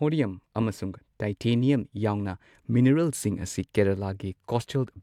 thorium, ꯑꯃꯁꯨꯡ titanium ꯌꯥꯎꯅ ꯃꯤꯅꯔꯦꯜꯁꯤꯡ ꯑꯁꯤ ꯀꯦꯔꯂꯥꯒꯤ ꯀꯣꯁꯇꯦꯜ